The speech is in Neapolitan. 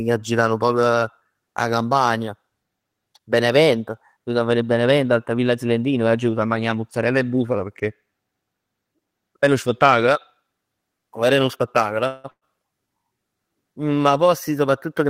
girann 'nu poc 'a Campania, Benevento, so jut 'a verè Benevento, Altavilla Silentina, m'agg jut 'a magnà 'a mozzarell 'e bufala pecchè è 'nu spettacol. Over è 'nu spettacol. Ma posti soprattutto che